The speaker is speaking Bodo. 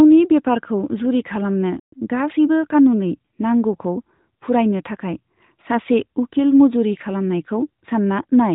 गावनि बेफारखौ जुरि खालामनो गासैबो खानुनै नांगौखौ फुरायनो थाखाय सासे उकिल मजुरि खालामनायखौ सानना नाय।